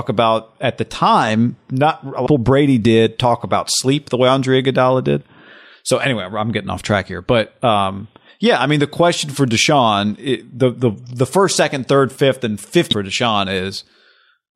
about at the time, not a people Brady did talk about sleep the way Andre Iguodala did. So anyway, I'm getting off track here, but um, yeah, I mean the question for Deshaun, it, the the the first, second, third, fifth, and fiftieth for Deshaun is